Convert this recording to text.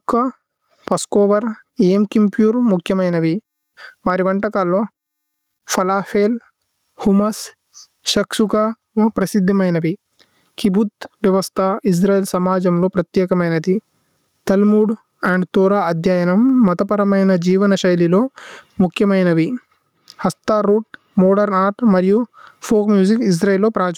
Passover Yom Kippur മുക്കിഅമൈനവി മരിവന്തകല്ലോ। Falafel hummus shakshuka പ്രസിദ്ദിമൈനവി കിബുഥ്। രിവസ്ഥ ഇസ്രഏല് സമജമ്ലോ പ്രത്യേകമൈനഥി। തല്മുദ് അന്ദ് തോരഹ് അധ്യയനമ് മതപരമൈന। ജീവനശൈലിലോ മുക്കിഅമൈനവി ഹസ്ത രൂത്। മോദേര്ന് അര്ത് മര്യു ഫോല്ക് മുസിച് ഇസ്രഏലോ